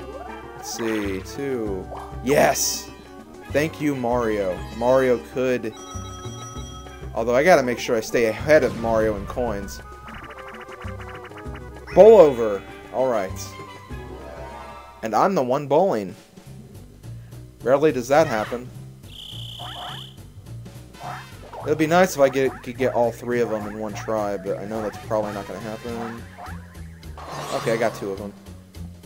Let's see, two. Yes! Thank you, Mario. Mario could... Although, I gotta make sure I stay ahead of Mario in coins. Bowl over! Alright. And I'm the one bowling. Rarely does that happen. It would be nice if I get, could get all three of them in one try, but I know that's probably not going to happen. Okay, I got two of them.